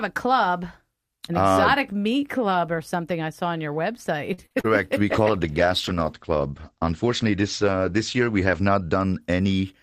a club an um, exotic uh, meat club or something I saw on your website. correct. We call it the Gastronaut Club. Unfortunately, this uh, this year we have not done any